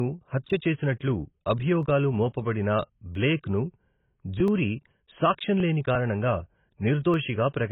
హత్య చేసినట్లు అభియోగాలు మోపబడిన బ్లేక్ను, జ్యూరీ సాక్ష్యం లేని కారణంగా నిర్దోషిగా